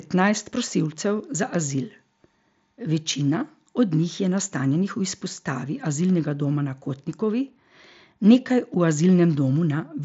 petnajst prosilcev za azil, večina od njih je nastanjenih v izpostavi azilnega doma na Kotnikovi, nekaj v azilnem domu na